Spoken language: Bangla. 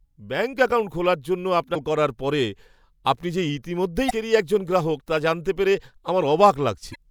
ব্যাঙ্ক অ্যাকাউন্ট খোলার জন্য আপনাকে করার পরে আপনি যে ইতিমধ্যেই ব্যাঙ্কেরই একজন গ্রাহক তা জানতে পেরে আমার অবাক লাগছে!